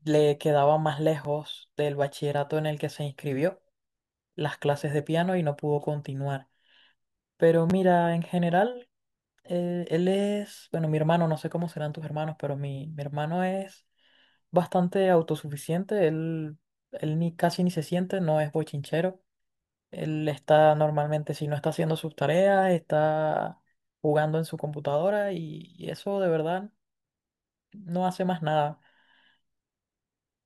le quedaba más lejos del bachillerato en el que se inscribió las clases de piano y no pudo continuar. Pero mira, en general, eh, él es, bueno, mi hermano, no sé cómo serán tus hermanos, pero mi, mi hermano es bastante autosuficiente, él, él ni, casi ni se siente, no es bochinchero. Él está normalmente, si no está haciendo sus tareas, está jugando en su computadora y, y eso de verdad no hace más nada.